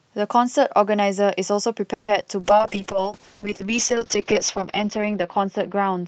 the concert organiser is also prepared to bar people with resale tickets from entering the concert grounds